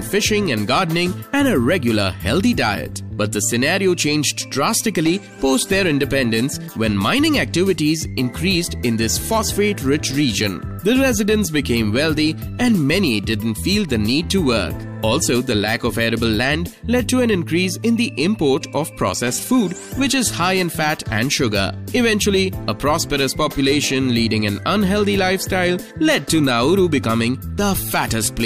fishing and gardening and a regular healthy diet. But the scenario changed drastically post their independence when mining activities increased in this phosphate rich region. The residents became wealthy and many didn't feel the need to work. Also, the lack of arable land led to an increase in the import of processed food, which is high in fat and sugar. Eventually, a prosperous population leading an unhealthy lifestyle led to Nauru becoming the fattest